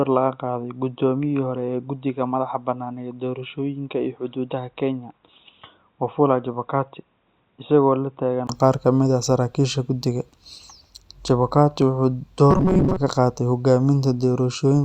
laga qaaday guddoomiyihii hore ee guddiga madaxa bannaan ee doorashooyinka iyo xuduudaha Kenya , Wafula Chebukati, isagoo la taagan qaar ka mid ah saraakiisha guddiga. Chebukati wuxuu door muhiim ah ka qaatay hogaaminta doorashooyin